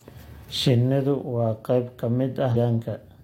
Shinnidu waa qayb ka mid ah deegaanka.